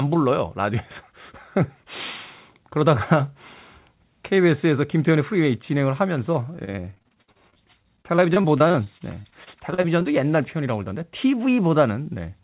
불러요. 라디오에서. 그러다가 KBS에서 김태현의 프리웨이 진행을 하면서 예. 텔레비전보다는 네. 텔레비전도 옛날 표현이라고 그러던데 TV보다는 네.